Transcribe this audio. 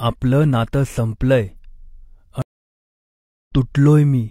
आपलं नातं संपलंय आणि तुटलोय मी.